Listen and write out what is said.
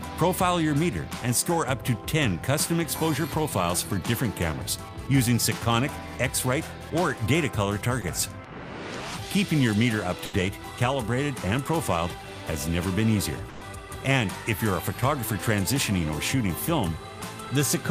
Profile your meter and store up to 10 custom exposure profiles for different cameras using Sekonic, X-Rite, or Color targets. Keeping your meter up to date, calibrated, and profiled has never been easier. And if you're a photographer transitioning or shooting film, the Sekonic